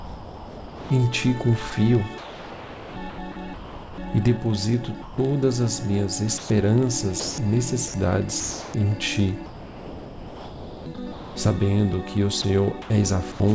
em Ti confio e deposito todas as minhas esperanças e necessidades em Ti, sabendo que o Senhor és a